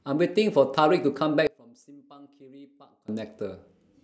I'm waiting For Tariq to Come Back from Simpang Kiri Park Connector